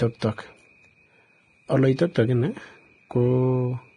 Oleitoktok. Oleitoktok ini ko